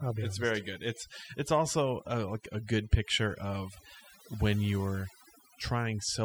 I'll be it's honest. very good. It's it's also a, uh, like a good picture of when you're trying so